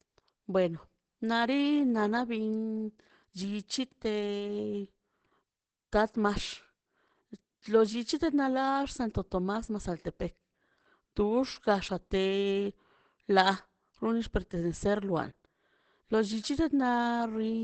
Bueno na rin nanabin llichite kak max lo llich nana ḻax santo tomas mazaltepec tux gaxate ḻa xun pertenecer ruan lo llichch loa